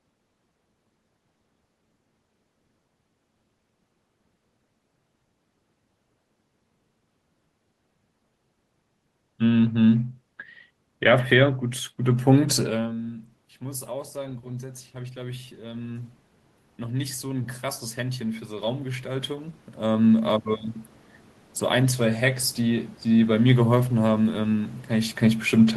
Mhm. Ja, fair, gut, guter Punkt. Ähm, ich muss auch sagen, grundsätzlich habe ich, glaube ich, ähm, noch nicht so ein krasses Händchen für so Raumgestaltung. Ähm, aber so ein, zwei Hacks, die, die bei mir geholfen haben, ähm, kann ich, kann ich bestimmt